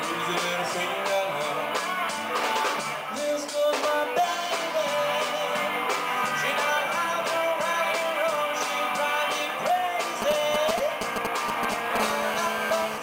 Use a little finger. This is my baby. She not how to rock and roll, she drive me crazy. And I'm not